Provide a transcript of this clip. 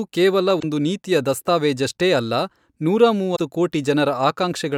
ಕೇವಲ ಒಂದು ನೀತಿಯ ದಸ್ತಾವೇಜಷ್ಟೇ ಅಲ್ಲ, ನೂರಾ ಮೂವತ್ತು ಕೋಟಿ ಜನರ ಆಕಾಂಕ್ಷೆಗಳ